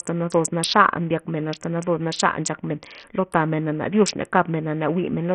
asta nazos naxa ndyakmen asta nazos naxa nchakmen lo tamen ana dyux a ana jwi'men lo